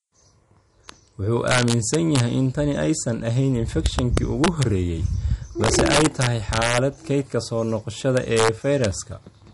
Wuxuu aaminsan yahay in tani aysan ahayn infekshankii ugu horreeyay, balse ay tahay xaalad "kaydka soo noqoshada" ee fayraska.